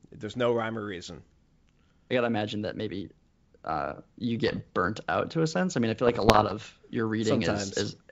there's no rhyme or reason. I gotta imagine that maybe uh, you get burnt out to a sense. I mean, I feel like a lot of your reading is, is,